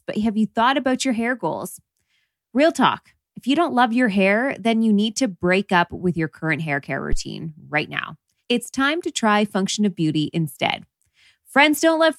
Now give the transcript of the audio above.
but have you thought about your hair goals? Real talk. If you don't love your hair, then you need to break up with your current hair care routine right now it's time to try Function of Beauty instead. Friends don't let